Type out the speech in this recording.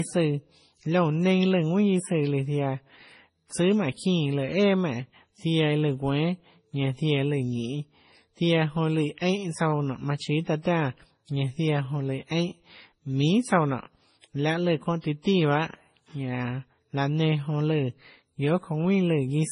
søã liónã neinâ lùã ðuinà guiâ søã iã lùã ziaã tsùà jmánhå çínã lùã eà menè ziaã iã lùã guénâ ziaã iã lùã ñinê ziaã jonã lùã eínhã tsouã manã chíâ taã tiánã ñanã ziaã jonã lùã eínhã minhà tsouã nonê láhã lùã çounã tiã tíã bahâ laå laã nenã lùã guiohà çounã ðuinà lùã guiâ